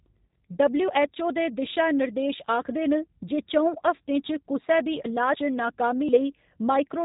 WHO. दे दिशानिर्देश आखदे न जे च'ऊं हफ्तें च कुसै बी इलाज च नाकामी लेई मैक्रोलाइड